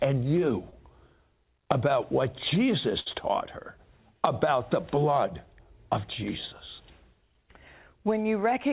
and you about what Jesus taught her about the blood of Jesus. When you